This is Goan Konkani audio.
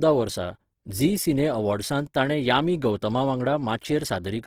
वर्सा, झी सिने अॅवॉर्ड्सांत ताणे यामी गौतम वांगडा माचयेर सादरीकरण